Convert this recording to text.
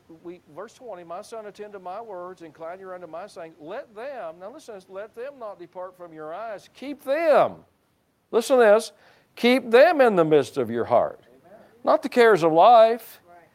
we, verse 20, my son, attend to my words, incline your ear unto my sayings. Let them, now listen let them not depart from your eyes. Keep them, listen to this, keep them in the midst of your heart. Amen. Not the cares of life. Right.